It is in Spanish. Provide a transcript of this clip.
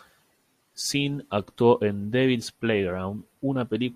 Sean actuó en "Devil's Playground", una película